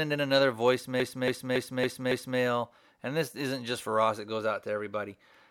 in another voicemail, and this isn't just for Ross, it goes out to everybody.